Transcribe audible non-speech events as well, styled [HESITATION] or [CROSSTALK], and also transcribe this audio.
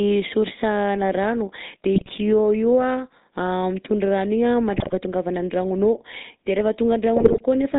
source anà rano de i tuyau io [HESITATION] mitondra rano igny anh mandrapahatongavana an-dragnonao de rehefa tonga an-dragnonao koa anefany